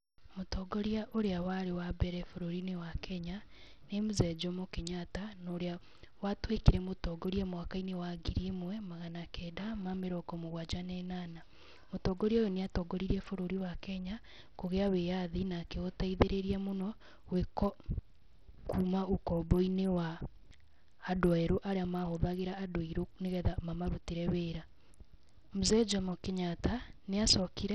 Mũtongoria ũrĩa warĩ wa mbere bũrũri-inĩ wa Kenya, nĩ Mzee Jomo Kenyatta, na ũrĩa watuĩkire mũtongoria mwaka-inĩ wa ngiri ĩmwe na magana kenda ma mĩrongo mũgwanja na inyanya. Mũtongoria ũyũ, nĩatongoririe bũrũri wa Kenya kũgĩa wĩyathi na akĩũteithĩrĩria mũno kuma ũkombo-inĩ wa andũ erũ, arĩa mahũthagĩra andũ airũ, nĩgetha mamarũtĩre wĩra. Mzee Jomo Kenyata nĩacokire,